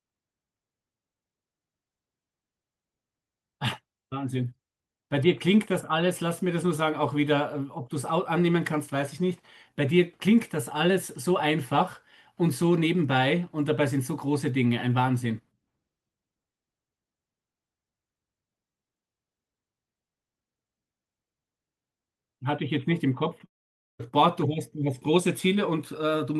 Wahnsinn. Bei dir klingt das alles, lass mir das nur sagen, auch wieder, äh, ob du es annehmen kannst, weiß ich nicht. Bei dir klingt das alles so einfach und so nebenbei und dabei sind so große Dinge, ein Wahnsinn. Hatte ich jetzt nicht im Kopf. gesagt, boah, du hast, du hast große Ziele und äh, du